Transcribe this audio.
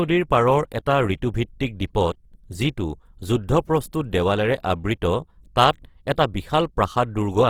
নদীৰ পাৰৰ এটা ঋতুভিত্তিক দ্বীপত, যিটো ৰণসজ্জিত দেৱালেৰে আগুৰি আছে, তাত এটা বিশাল প্ৰাসাদ-দুৰ্গ